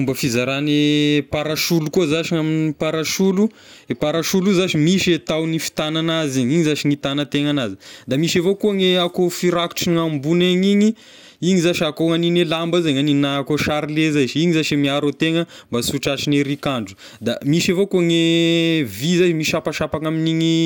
fizarane parasolo koa zashy, ny amin'ny parasolo e parasolo io zashy misy e tahony fitagnana azy, igny zashy ny hitanan'ny tegna anazy, da misy avao koa ny akoa firakotriny ambony egny igny, igny zashy a koa ny ny lamba zay na koa sarle zay, igny zashy e miaro an-tegna mba sy ho tratrin'ny erik'andro, da misy avao koa gne vy zay misampasampagna amin'igny